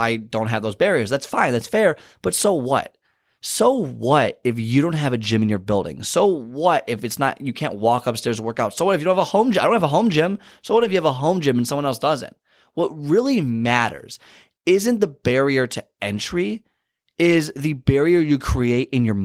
I don't have those barriers. That's fine. That's fair. But so what? So what if you don't have a gym in your building? So what if it's not, you can't walk upstairs to work out? So what if you don't have a home gym? I don't have a home gym. So what if you have a home gym and someone else doesn't? What really matters isn't the barrier to entry is the barrier you create in your